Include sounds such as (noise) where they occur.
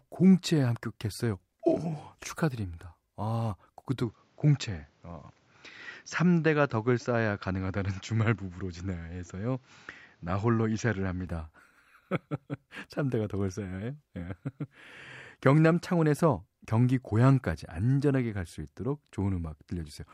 공채에 합격했어요. 오, 축하드립니다. 아, 그것도 공채. 어. 3대가 덕을 쌓아야 가능하다는 주말 부부로 지나해서요. 나 홀로 이사를 합니다. 3대가 (laughs) 덕을 쌓아야 해요. 예. 경남 창원에서 경기 고향까지 안전하게 갈 수 있도록 좋은 음악 들려주세요.